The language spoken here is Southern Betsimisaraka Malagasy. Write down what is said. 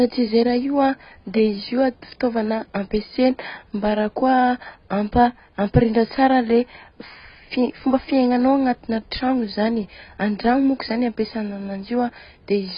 climatiseur io an dia fitôvana ampiasaina mbarakôa an ampalibe ampirindra tsara le fomba fiegnanô agnatina tragno zany. Andragno moko zany ampiasaina ananjy io a dia izy